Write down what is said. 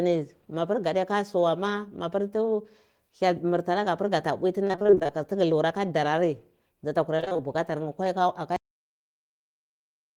dzini mapi gadyaka suma ba tu hyel mirti alagheh pir ghata pwitinar pir dza tugu lura aka dari dzata kurai alaga butakar nheh kwai aka ti